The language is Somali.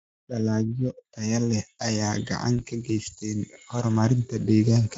Dalagyo tayo leh ayaa gacan ka geysta horumarinta deegaanka.